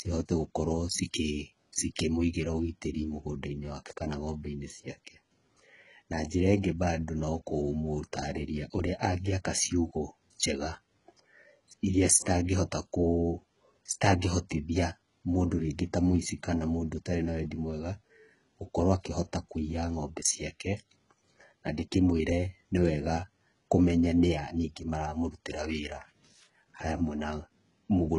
cihote gũkorwo cikĩ cikĩnwigĩra ũgitĩri mũgũnda-inĩ wake kana ng'ombe-inĩ ciake. Na njĩra ĩngĩ mbandu nokũmũtarĩria ũrĩa angĩaka ciugũ njega iria citangĩhota kuu citangĩhotithia mũndũ rĩngĩ ta mũici kana mũndũ ũtarĩ na wendi mwega gũkorwa akĩhota kuiya ng'ombe ciake na ndĩkĩmwĩre nĩwega kũmenya nĩa maramũrũtĩra wĩra hamwe na